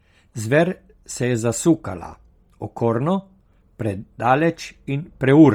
Zver se je zasukala okorno, predaleč in preurno.